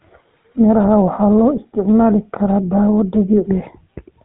Miraha waxaa loo isticmaali karaa dawo dabiici ah.